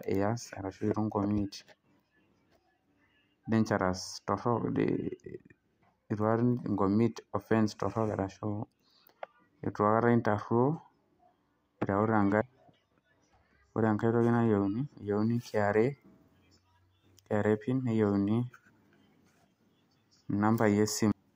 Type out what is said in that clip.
ias, arashu eitu aikata inkomit dangerous offence ashu eitu aikata intaruo, irewita engari. Ore enkai toki nayieuni, eyieuni KRA pin , neyieuni inambai esimu,